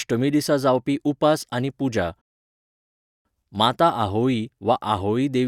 अष्टमी दिसा जावपी उपास आनी पुजा, माता आहोई वा आहोई